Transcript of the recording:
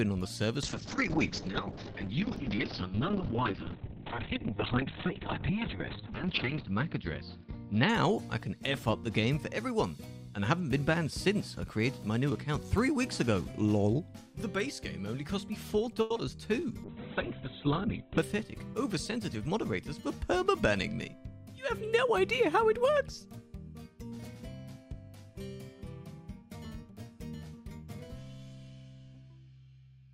been on the servers for three weeks now and you idiots are none the wiser. I'm hidden behind fake IP address and changed MAC address. Now I can F up the game for everyone and I haven't been banned since I created my new account three weeks ago, lol. The base game only cost me $4 too. Thank the slimy, pathetic, oversensitive moderators for perma-banning me. You have no idea how it works.